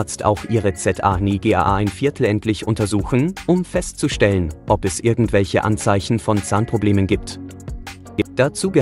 auch Ihre ZA-NI-GAA ein Viertel endlich untersuchen, um festzustellen, ob es irgendwelche Anzeichen von Zahnproblemen gibt. Dazu